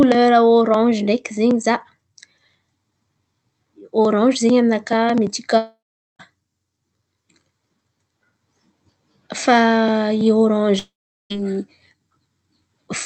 kolera ôranzy ndreky zen̈y za, ôranzy zen̈y aminakà midika fa i ôranzy